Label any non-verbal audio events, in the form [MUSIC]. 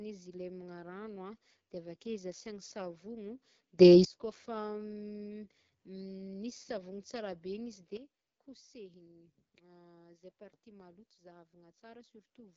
zegny mampiasa eponge miaraka amina savogno, de [HESITATION] igny asiantegna rano de kosehintegna ake, de avakeo malaka lamba mady tsara